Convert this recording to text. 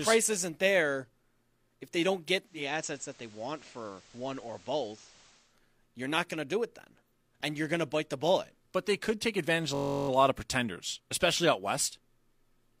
just... price isn't there, if they don't get the assets that they want for one or both, you're not going to do it then. And you're going to bite the bullet. But they could take advantage of a lot of pretenders, especially out west.